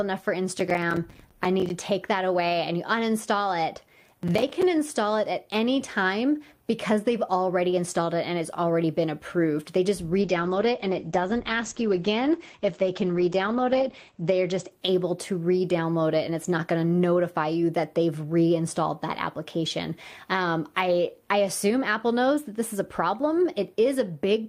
enough for Instagram, I need to take that away and you uninstall it, they can install it at any time because they've already installed it and it's already been approved. They just re download it and it doesn't ask you again if they can re download it. They're just able to re download it and it's not going to notify you that they've reinstalled that application. Um, I, I assume Apple knows that this is a problem. It is a big